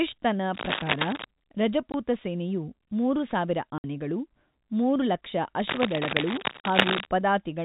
ಫಿರಿಷ್ತನ ಪ್ರಕಾರ, ರಜಪೂತ ಸೇನೆಯು ಮೂರು ಸಾವಿರ ಆನೆಗಳು, ಮೂರು ಲಕ್ಷ ಅಶ್ವದಳಗಳು ಹಾಗು ಪದಾತಿಗಳನ್ನು